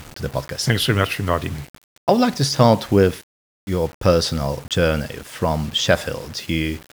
to the podcast. Thanks very much for inviting me. I would like to start with your personal journey from Sheffield. You